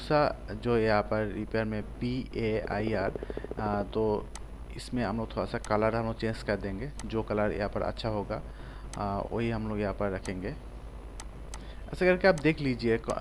दूसरा जो यहाँ पर रिपेयर में पी ए आई आर तो इसमें हम लोग थोड़ा सा कलर हम लोग चेंज कर देंगे जो कलर यहाँ पर अच्छा होगा वही हम लोग यहाँ पर रखेंगे ऐसा करके आप देख लीजिए